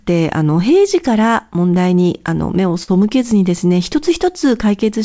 て、あの、平時から問題にあの目を背けずにですね、一つ一つ解決